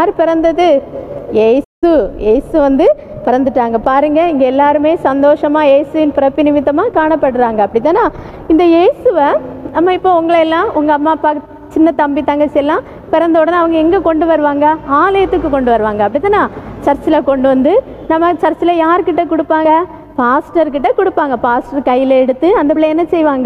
யார் பிறந்தது ஏசு ஏசு வந்து பறந்துட்டாங்க பாருங்கள் இங்கே எல்லாருமே சந்தோஷமாக இயேசுவின் பிறப்பு நிமித்தமாக காணப்படுறாங்க அப்படி இந்த இயேசுவை நம்ம இப்போ உங்களை எல்லாம் உங்கள் அம்மா அப்பா சின்ன தம்பி தங்கச்சி எல்லாம் பிறந்த உடனே அவங்க எங்கே கொண்டு வருவாங்க ஆலயத்துக்கு கொண்டு வருவாங்க அப்படி தானே சர்ச்சில் கொண்டு வந்து நம்ம சர்ச்சில் யார்கிட்ட கொடுப்பாங்க பாஸ்டர்கிட்ட கொடுப்பாங்க பாஸ்டர் கையில் எடுத்து அந்த பிள்ளை என்ன செய்வாங்க